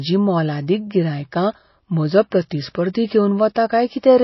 मोलादीक गिरायकां म्हजो प्रतिस्पर्धी घेवन वता काय कितें